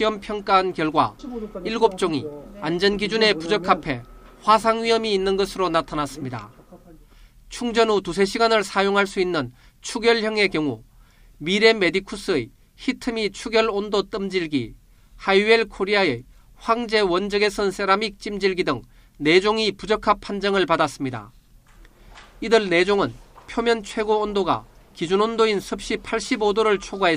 시험 평가한 결과 7 종이 안전 기준에 부적합해 화상 위험이 있는 것으로 나타났습니다. 충전 후 두세 시간을 사용할 수 있는 추결형의 경우 미래 메디쿠스의 히트미 추결 온도 뜸질기, 하이웰 코리아의 황제 원적외선 세라믹 찜질기 등 4종이 부적합 판정을 받았습니다. 이들 4종은 표면 최고 온도가 기준 온도인 섭씨 85도를 초과했습니다.